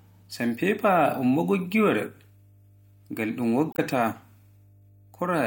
sanpepa un magoggirwaal, ngal ɗun woggata koraaje